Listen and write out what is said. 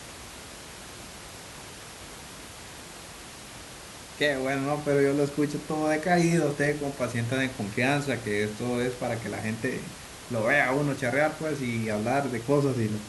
qué bueno, ¿no? Pero yo lo escucho todo decaído, usted con paciente de confianza, que esto es para que la gente lo vea a uno charrear pues y hablar de cosas y